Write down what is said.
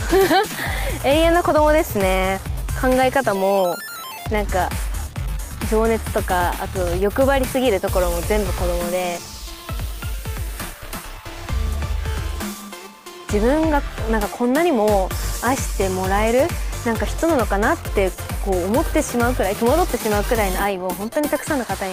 永遠の子供ですね考え方もなんか情熱とかあと欲張りすぎるところも全部子供で自分がなんかこんなにも愛してもらえるなんか人なのかなってこう思ってしまうくらい戸惑ってしまうくらいの愛を本当にたくさんの方に